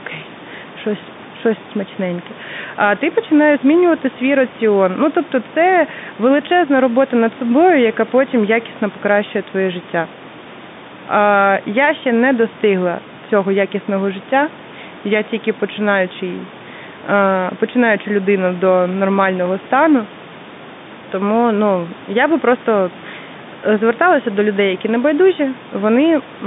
окей, щось. Щось смачненьке. А ти починаєш змінювати свій раціон. Ну тобто, це величезна робота над собою, яка потім якісно покращує твоє життя. А, Я ще не достигла цього якісного життя. Я тільки починаючи, а, починаючи людина до нормального стану. Тому ну, я би просто Зверталися до людей, які небайдужі, Вони,